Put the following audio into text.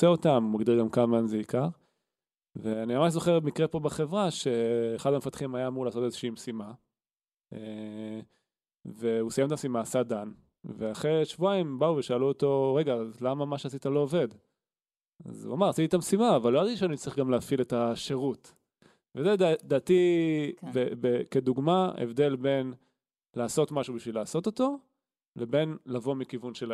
אותם, הוא מגדיר גם כמה זה עיקר. ואני ממש זוכר מקרה פה בחברה, שאחד המפתחים היה אמור לעשות איזושהי משימה, אה, והוא סיים את המשימה, עשה דן, ואחרי שבועיים באו ושאלו אותו, רגע, למה מה שעשית לא עובד? אז הוא אמר, עשיתי את המשימה, אבל לא ידעתי שאני צריך גם להפעיל את השירות. וזה דעתי, כן. כדוגמה, הבדל בין לעשות משהו בשביל לעשות אותו, לבין לבוא מכיוון של